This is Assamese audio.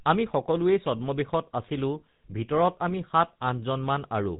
আমি সকলোৱেই ছদ্মবেশত আছিলোঁ ভিতৰত আমি সাতআঠজনমান আৰু